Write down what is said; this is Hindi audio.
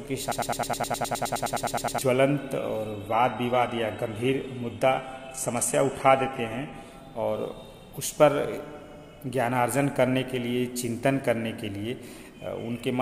के ज्वलंत और वाद विवाद या गंभीर मुद्दा समस्या उठा देते हैं और उस पर ज्ञानार्जन करने के लिए चिंतन करने के लिए उनके